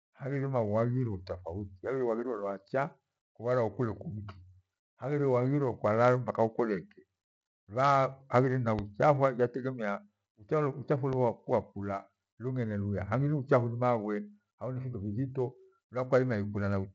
Haghire managhiro tofauti, haghire naghiro lwacha kwakula kumki, ghakinaghiro kwalao mpaka ukoleke lubha haghiri iwacha yategemea uchafu lo nkwakula lunjene lwiya haghire uchafu nimaghwe hangu nifindo fithito luvaha kwairima kula